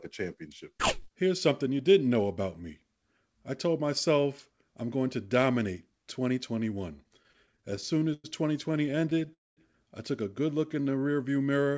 a championship. Here's something you didn't know about me. I told myself I'm going to dominate 2021. As soon as 2020 ended, I took a good look in the rearview mirror